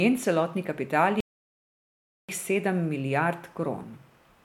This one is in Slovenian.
Njen celotni kapital sedem milijard kron.